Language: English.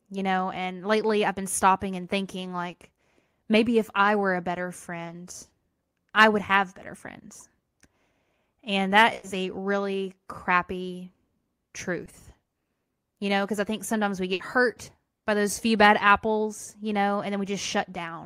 You know, and lately I've been stopping and thinking like maybe if I were a better friend, I would have better friends. And that is a really crappy truth, you know, because I think sometimes we get hurt by those few bad apples, you know, and then we just shut down.